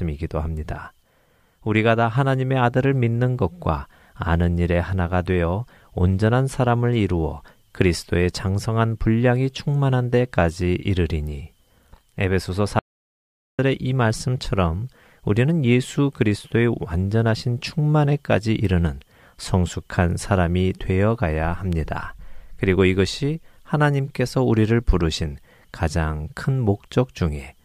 말씀이기도 합니다. 우리가 다 하나님의 아들을 믿는 것과 아는 일에 하나가 되어 온전한 사람을 이루어 그리스도의 장성한 분량이 충만한 데까지 이르리니 에베소서 4장 이 말씀처럼 우리는 예수 그리스도의 완전하신 충만에까지 이르는 성숙한 사람이 되어 가야 합니다. 그리고 이것이 하나님께서 우리를 부르신 가장 큰 목적 중에